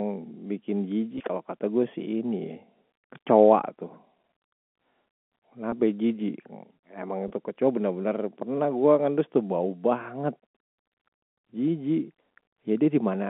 bikin jiji kalau kata gue si ini ya kecoa tuh nape jiji emang itu kecoa bener-bener pernah gue ngendus tuh bau banget jiji ya dia di mane